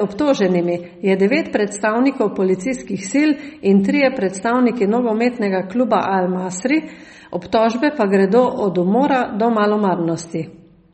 obtoženimi je devet predstavnikov policijskih sil in trije predstavniki nogometnega kluba Al Masri, obtožbe pa gredo od umora do malomarnosti.